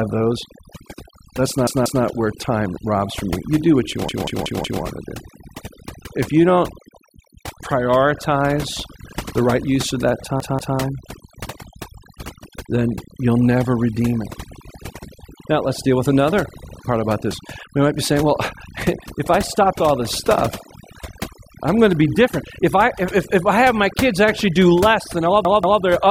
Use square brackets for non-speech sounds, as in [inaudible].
have those, that's not where time robs from you. You do what you want to do. If you don't prioritize the right use of that time, then you'll never redeem it. Now, let's deal with another part about this. We might be saying, well, [laughs] if I stopped all this stuff, I'm going to be different. If I, if, if I have my kids actually do less than all their